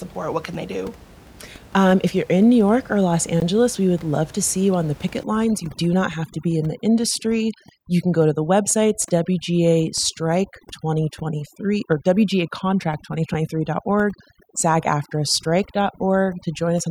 support what can they do um, if you're in New York or Los Angeles, we would love to see you on the picket lines. You do not have to be in the industry. You can go to the websites WGA Strike 2023 or WGA Contract 2023.org, sagaftrastrike.org to join us on